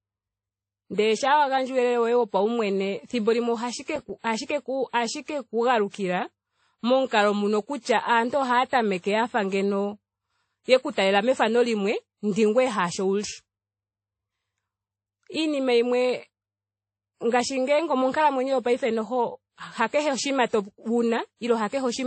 ndele shampa wa gandja uuyelele woye wopaumwene thimbo limwe ohashi keku ohashi keku ohashi keku galukila momukalo muno kutya aantu ohaya tameke yafa ngeno yeku talela mefano limwe ndi ngweye haasho wuli. Iinima yimwe ngaashi ngele omonkalamwenyo yongashingeyi noho. hakehe oshinima wuna. nenge hakehe